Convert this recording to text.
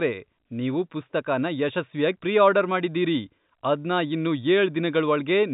ನೀವು ಪುಸ್ತಕನ ಯಶಸ್ವಿಯಾಗ್ ಪ್ರೀ ಆರ್ಡರ್ ಮಾಡಿದೀರಿ. ಅದ್ನ ಇನ್ನು ಏಳ್ ದಿನಗಳ್ ಒಳ್ಗೆ